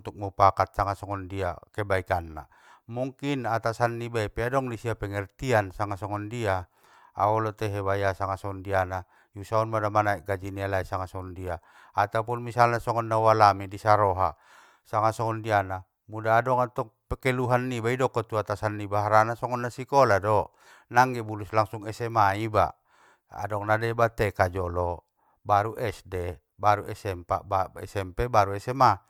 untuk mupakat sanga songondia kebaikanna, mungkin atasan nibai pe adong isia pengertian sanga songondia, au olo tehe baya sanga songondiana usahaon manaek gaji nalai sanga songondia, atopun misalna songon naualami i saroha sanga songondiana, muda adong mattong keluhan niba idokon tu atasan niba harana tong songon nasikola do, nangge bulus langsung SMA iba, adong nadeba tk jolo, baru sd, baru sm- smp, baru sma.